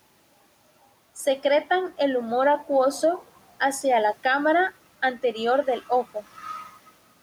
Secretan el humor acuoso hacia la "cámara anterior del ojo.